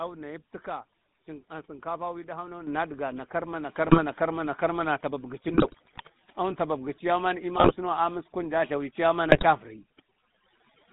awuna yiptika ten sinkafau edkah awuno wunatga na karma na karma nakarma na karmana awun tagabbabicin enno amin esku dajlawi ci yauman na cavirayi